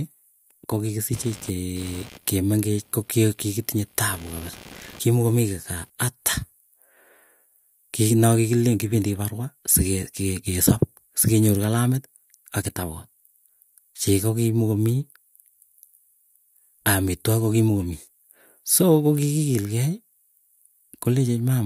kokikisichech che kemengech. Ko kigitinye tabu kabisa kimokomii kii kaa ata, kinakikilen kipendi kiparua sikekesop sikenyoru kalamit ak kitabut. Chego kimogomii, hamitwogik ko kimogomii so kokikikilgei kolechech mama